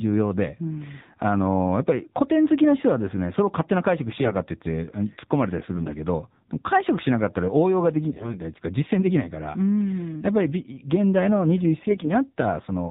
重要で、うん、あの、やっぱり古典好きな人はですね、それを勝手な解釈しやがってって突っ込まれたりするんだけど、解釈しなかったら応用ができない、実践できないから、うん、やっぱり現代の21世紀にあったその